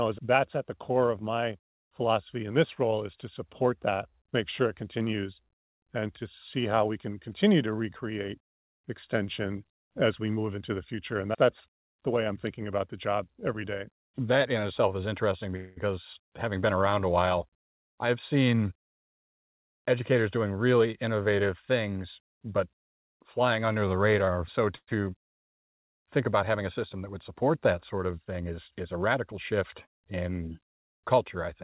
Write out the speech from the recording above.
know is that's at the core of my philosophy in this role is to support that, make sure it continues, and to see how we can continue to recreate extension as we move into the future. And that's the way I'm thinking about the job every day. That in itself is interesting because having been around a while, I've seen educators doing really innovative things, but flying under the radar. So to think about having a system that would support that sort of thing is is a radical shift in culture, I